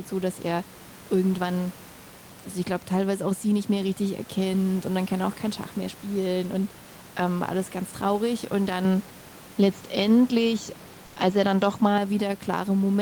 so, dass er irgendwann, also ich glaube, teilweise auch sie nicht mehr richtig erkennt und dann kann er auch kein Schach mehr spielen und ähm, alles ganz traurig. Und dann letztendlich, als er dann doch mal wieder klare